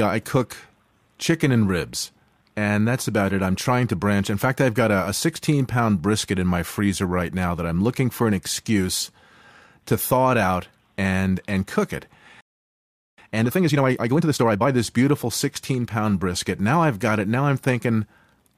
uh, I cook chicken and ribs and that's about it. I'm trying to branch. In fact, I've got a, a 16 pound brisket in my freezer right now that I'm looking for an excuse to thaw it out and and cook it. And the thing is, you know, I, I go into the store, I buy this beautiful 16 pound brisket. Now I've got it. Now I'm thinking,